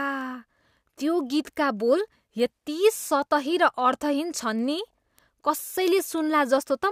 त्यो गीतका बोल यति सतही र अर्थहीन छन् नि कसैले सुन्ला जस्तो त